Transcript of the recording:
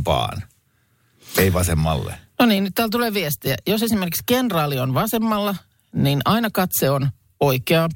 vasempaan. Ei vasemmalle. No niin, nyt täällä tulee viestiä. Jos esimerkiksi kenraali on vasemmalla, niin aina katse on oikeaan